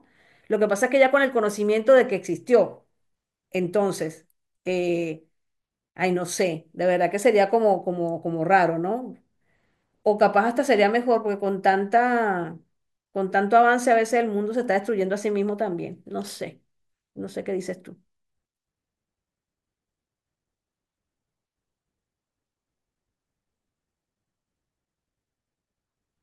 Lo que pasa es que ya con el conocimiento de que existió, entonces, eh, ay, no sé, de verdad que sería como, como, como raro, ¿no? O capaz hasta sería mejor, porque con tanta, con tanto avance a veces el mundo se está destruyendo a sí mismo también. No sé, no sé qué dices tú.